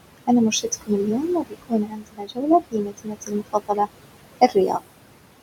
نا مرشدتكم اليوم وبيكون عندنا جولة في مدينتي المفظلة الرياض،